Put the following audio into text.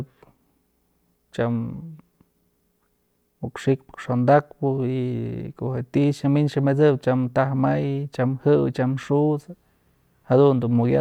tyam ok xi'ik ok xondakpë y ko'o je'e ti'i nya mi'in nya met'sëp tyam taj may tyam jëw tyam xut's jadun dun jukytëp.